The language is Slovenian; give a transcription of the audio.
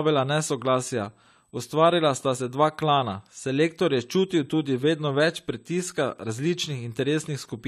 nesoglasja, ustvarila sta se dva klana, selektor je čutil tudi vedno več pritiska različnih interesnih skupin.